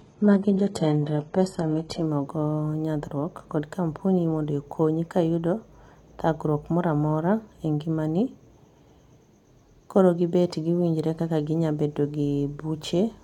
Magi jotend pesa mitimogo nyadhruok kod kampuni mondokonyi kayudo thagruok mora mora e ngimani. Koro gibet giwinjre kaka ginyabedo gi buche.